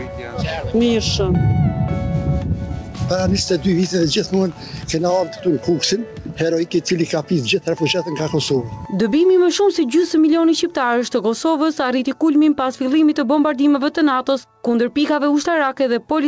këpëjtja? Mirë shumë para 22 viteve gjithmonë kena ardhur këtu në Kuksin, heroik i cili ka pizë gjithë refugjatën nga Kosova. Dëbimi më shumë se gjysmë milioni shqiptarësh të Kosovës arriti kulmin pas fillimit të bombardimeve të NATO-s kundër pikave ushtarake dhe